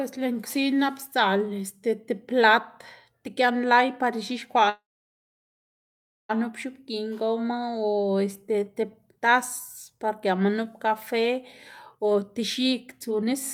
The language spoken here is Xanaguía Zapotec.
pues lën kwsin nap sdzal tib plat, ti gianlay par ix̱uxkwaꞌ nup x̱ubgiꞌn gowma o este tib tas par giama nup kafe o ti x̱ig tsu nis